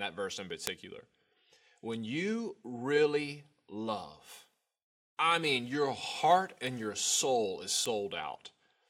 that verse in particular. When you really love, I mean, your heart and your soul is sold out,